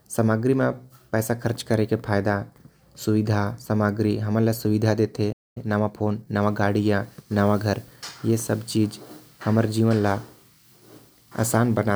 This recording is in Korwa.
सामग्री म पैसा खर्च करे के ए फायदा हवे। की ओ हमन ल सुख सुविधा देथे। नवा फ़ोन कार अउ घर हमे खुशी